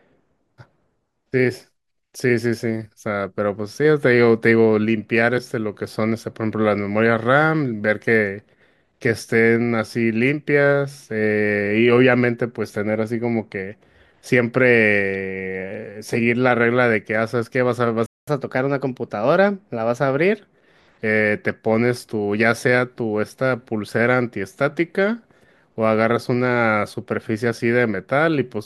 Sí, sí, sí, sí. sí. O sea, pero pues sí, te digo, te digo, limpiar este lo que son, este, por ejemplo, las memorias RAM, ver que, que estén así limpias, eh, y obviamente, pues tener así como que siempre eh, seguir la regla de que ah, sabes que vas a, vas a tocar una computadora, la vas a abrir, eh, te pones tu, ya sea tu esta pulsera antiestática. O agarras una superficie así de metal y pues